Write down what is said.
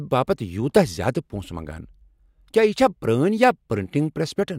باپتھ یوتاہ زیادٕ پونٛسہٕ منگان؟ کیا یہ چھا پرٲنۍ یا پرٛنٛٹنگ پرٛس پٮ۪ٹھہٕ